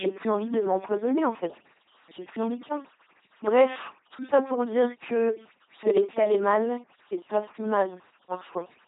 j'ai plus envie de m'empoisonner, en fait. J'ai plus envie de ça. Bref, tout ça pour dire que se laisser aller mal, c'est pas plus mal, parfois.